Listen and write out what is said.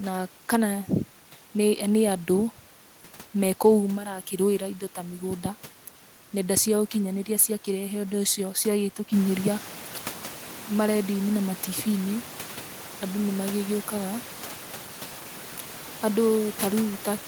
na kana nĩ andũ mekũu marakĩrũira indo ta mĩgũnda, nenda cia ũkinyanĩria cia gĩkĩrehe ũndũ ũcio, cia gĩtũkinyĩria, ma radio - inĩ na ma tivi - inĩ, andũ nĩ magĩgĩũkaga, andũ tarĩu